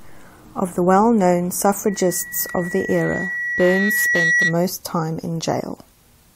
Of the well-known suffragists of the era, Burns spent the most time in jail.